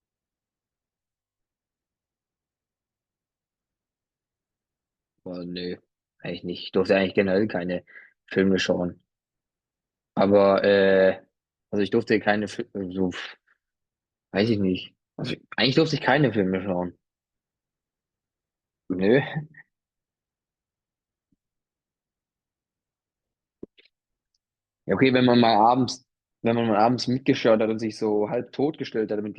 aber nö, eigentlich nicht. Ich durfte eigentlich generell keine Filme schauen. Aber, äh, also ich durfte keine Filme, so, weiß ich nicht. Also eigentlich durfte ich keine Filme schauen. Nö. Ja, okay, wenn man mal abends, wenn man mal abends mitgeschaut hat und sich so halb totgestellt hat, damit